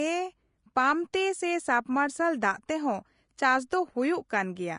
ᱮᱸᱻᱯᱟᱢ ᱛᱮ ᱥᱮ ᱥᱟᱵᱽᱢᱟᱨᱥᱟᱞ ᱫᱟᱜ ᱛᱮᱦᱚᱸ ᱪᱟᱥ ᱫᱚ ᱦᱳᱭᱳᱜ ᱠᱟᱱ ᱜᱮᱭᱟ ᱾